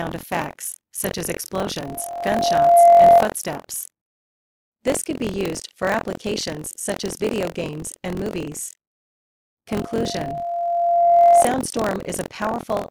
sound effects, such as explosions, gunshots, and footsteps. This could be used for applications such as video games and movies. Conclusion Soundstorm is a powerful